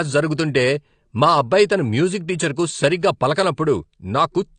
జరుగుతుంటే మా అబ్బాయి తన మ్యూజిక్ టీచర్కు సరిగా పలకనప్పుడు నాకు